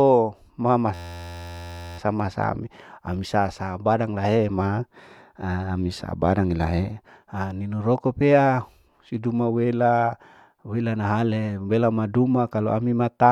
ma masamasa mi ami sabarang lae ma ami sabarang lae nin roko pea siduma wela, wela na hale wela ma duma kalu ami ma